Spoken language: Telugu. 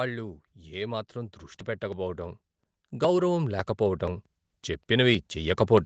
వాళ్లు ఏ మాత్రం దృష్టి పెట్టకపోవటం, గౌరవం లేకపోవటం, చెప్పినవి చేయకపోవటం